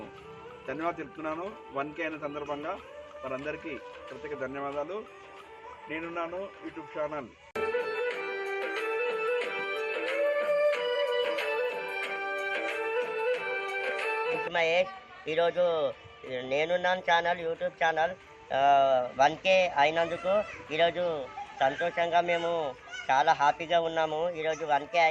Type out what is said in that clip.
ధన్యవాదాలు తెలుపుతున్నాను వన్ కే అయిన సందర్భంగా వారందరికీ ప్రత్యేక ధన్యవాదాలు నేనున్నాను యూట్యూబ్ ఛానల్ మహేష్ ఈరోజు నేనున్నాను channel YouTube channel one K అయినందుకు ఈరోజు సంతోషంగా మేము చాలా హ్యాపీగా ఉన్నాము ఈరోజు వన్ కే